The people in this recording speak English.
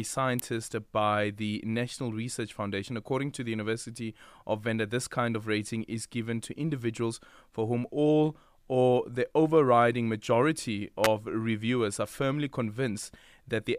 scientist by the National Research Foundation. According to the University of Venda, this kind of rating is given to individuals for whom all or the overriding majority of reviewers are firmly convinced that the